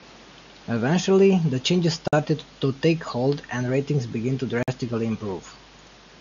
Eventually, the changes started to take hold and ratings began to drastically improve.